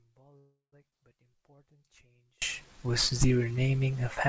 change was the "renaming" of